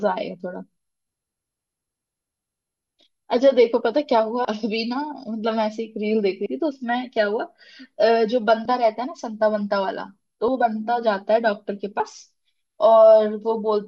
मजा आएगा अच्छा देखो पता क्या हुआ अभी ना मतलब मैं ऐसे एक रील देख रही थी तो उसमें क्या हुआ अ, जो बनता रहता है ना संता बनता वाला तो वो बनता जाता है डॉक्टर के पास और वो बोलता